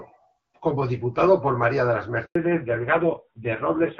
como diputado por María de las Mercedes Delgado de Robles